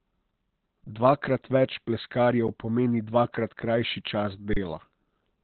Dvakrat več pleskarjev pomeni dvakrat krajši čas dela.